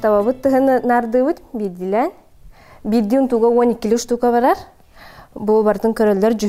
табабыт тұхын нарды бұт, беділен. Бейді ұнтуға 12 штука барар. Бұл бардың көрілдер